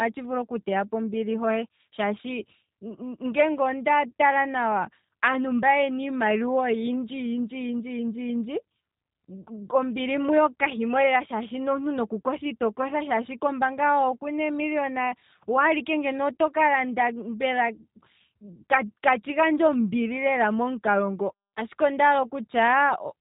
atshi vulu oku teya po ombili hohe, shaashi ngeenge onda tala nawa, aantu mba yena iimaliwa oyindji yindji yindji yindji, ombili muyo ka himo lela, nomuntu ito kotha noku kotha shaashi kombaanga hohe okuna eemiliona, owaalaike ngeno mbela oto kalanda katshi gandja ombili lela momukalongo, ashike ondaala okutya,